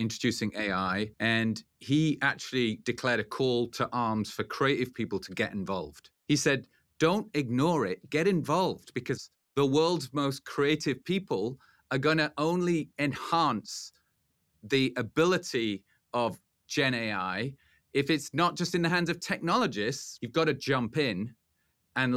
introducing AI, and he actually declared a call to arms for creative people to get involved. He said, don't ignore it. Get involved because the world's most creative people are going to only enhance the ability of Gen AI. If it's not just in the hands of technologists, you've got to jump in and